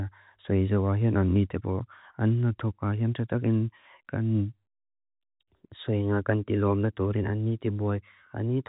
tokho